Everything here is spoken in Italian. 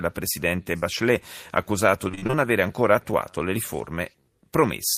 della presidente Bachelet, accusato di non avere ancora attuato le riforme promesse